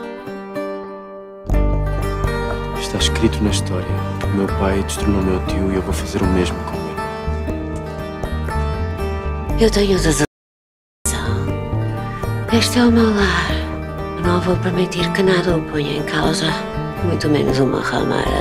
Está escrito na história. O meu pai destronou meu tio e eu vou fazer o mesmo com ele. Eu tenho os zelar nação. Este é o meu lar. Não vou permitir que nada o ponha em causa, muito menos uma ramara